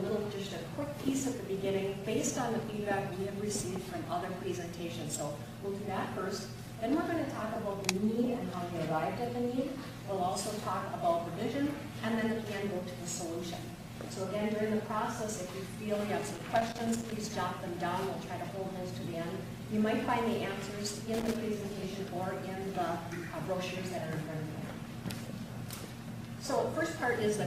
little, just a quick piece at the beginning based on the feedback we have received from other presentations. So we'll do that first. Then we're going to talk about the need and how we arrived at the need. We'll also talk about the vision, and then again go to the solution. So again, during the process, if you feel you have some questions, please jot them down. We'll try to hold those to the end. You might find the answers in the presentation or in the uh, brochures that are in front of you. So first part is the,